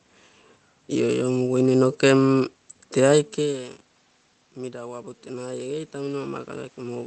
ioiomunguine noke mm tee aike meragu apo, tee aike ege itamino mobali